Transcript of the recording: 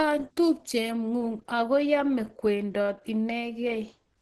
tupchenyu ako yamei kwendot inegei